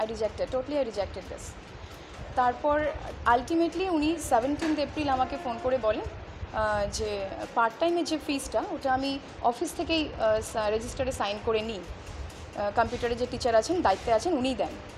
I rejected totally I rejected this তারপর ultimately উনি seventeenth April আমাকে ফোন করে বলেন যে পার্ট টাইমের যে ফিজটা ওটা আমি অফিস থেকেই রেজিস্টারে সাইন করে নিই কম্পিউটারে যে টিচার আছেন দায়িত্বে আছেন উনিই দেন